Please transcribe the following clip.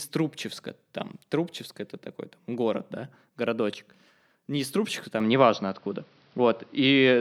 Трубчевска. Там, Трубчевск это такой там, город, да, городочек. Не из Трубчевска, там неважно откуда. Вот, и,